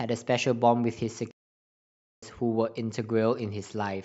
a special bond with his Security who were integral in his life